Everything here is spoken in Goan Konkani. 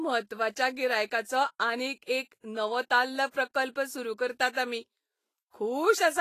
म्हत्वाच्या गिरायकाचो आनीक एक नवोताल्ल प्रकल्प सुरू करतात आमी. खूश आसा